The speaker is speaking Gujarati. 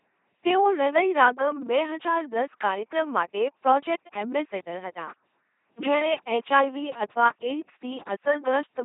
તેઓ હૃદયરાગમ બે હજાર દસ કાર્યક્રમ માટે પ્રોજેક્ટ એમ્બેસેડર હતા, જેણે એચઆઇવી અથવા એઇડ્સથી અસરગ્રસ્ત